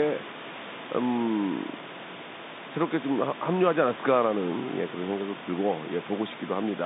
음, 새롭게 좀 합류하지 않았을까라는 예, 그런 생각도 들고 예, 보고 싶기도 합니다.